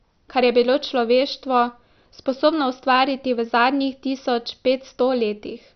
kar je bilo človeštvo sposobno ustvariti v zadnjih tisoč petsto letih.